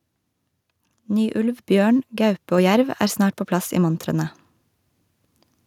Ny ulv, bjørn, gaupe og jerv er snart på plass i montrene.